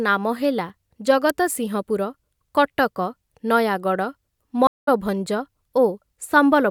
ନାମ ହେଲା ଜଗତସିଂହପୁର, କଟକ, ନୟାଗଡ଼, ମୟୂରଭଞ୍ଜ ଓ ସମ୍ବଲପୁର